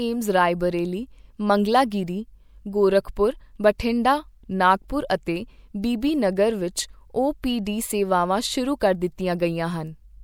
AIIMS Raebareli, Mangalagiri, Gorakhpur, Bathinda, Nagpur ਅਤੇ ਬੀਬੀਨਗਰ ਵਿੱਚ O P D ਸੇਵਾਵਾਂ ਸ਼ੁਰੂ ਕਰ ਦਿੱਤੀਆਂ ਗਈਆਂ ਹਨ।